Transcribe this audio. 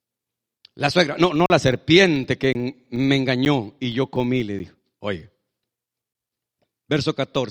la suegra, no, no la serpiente que me engañó y yo comí, le dijo. Oye, verso 14,